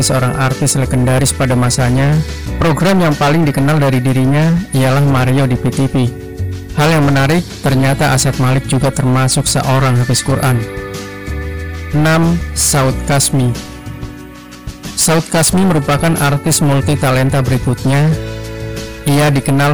seorang artis legendaris pada masanya. Program yang paling dikenal dari dirinya ialah Mario di PTV. Hal yang menarik, ternyata Asad Malik juga termasuk seorang hafiz Quran. 6. Saud Kasmi Saud Kasmi merupakan artis multi-talenta berikutnya. Ia dikenal